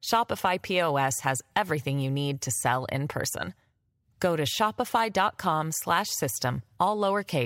Shopify POS has everything you need to sell in person. Go to shopify.com slash system, all lowercase,